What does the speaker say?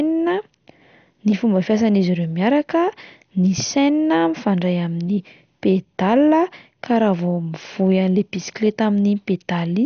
ny fomba fiasan'izy ireo miaraka: ny chaîne mifandray amin'ny pédale ka raha vao mivoy an'le bisikleta amin'iny pédale